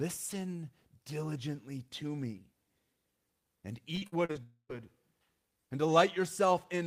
Listen diligently to me and eat what is good and delight yourself in